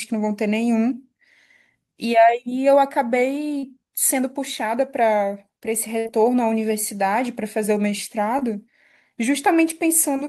que não vão ter nenhum. E aí eu acabei sendo puxada para para esse retorno à universidade, para fazer o mestrado, justamente pensando